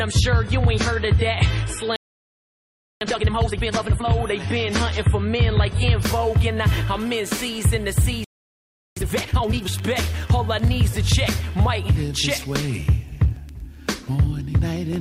I'm sure you ain't heard of that. Slim Thug and them hoes, they been loving the flow. They been hunting for men like in Vogue. And I, I'm in season, the season vet. I don't need respect, all I need's a check. Might check. This way, morning, night,